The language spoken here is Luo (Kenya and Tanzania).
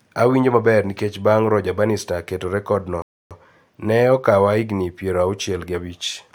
Awinjo maber nikech bang` Roger Bannister keto rekod no ne okawa higni pier auchiel gi abich